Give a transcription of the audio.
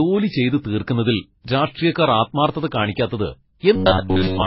ജോലി ചെയ്ത് തീർക്കുന്നതിൽ രാഷ്ട്രീയക്കാർ ആത്മാർഥത കാണിക്കാത്തത് എന്ത് അരോചകമാണ്.